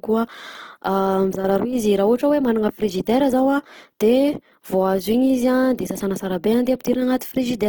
kokoa a mizara roa izy raha ohatra hoe manana frizidera zaho a de vao azo iny izy a de sasana sara be i de ampidirina anaty frizidera